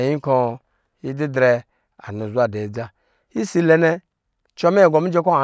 cɛnyin kɔ ididrɛ anɔ zwa dɔ adza. Isi lɛ nɛ cɔmɛ agɔ mijɛ kɔ